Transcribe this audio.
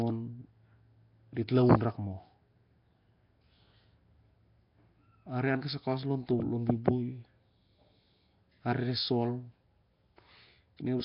dit laun rak moh. Arehan kaisa kawas lon buibuk arere sol ap